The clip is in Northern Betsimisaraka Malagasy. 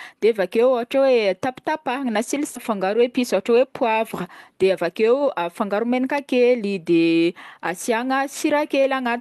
de avake ôatra hoe tapitapahina na silisilahana afangaro epice ôhatra hoe poivre de avakeo afangaro menaka kely de asiagna sira kely agnatiny